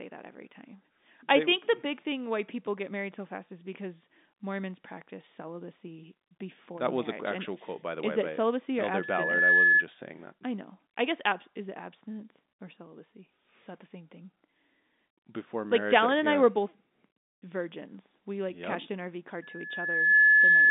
say that every time. I think the big thing why people get married so fast is because Mormons practice celibacy before that was an actual and quote by the way. Is it celibacy or Elder abstinence? Ballard? I wasn't just saying that. I know. I guess abs- is it abstinence or celibacy? Is that the same thing? Before marriage, like Dallin and yeah. I were both virgins. We like yep. cashed an RV card to each other the night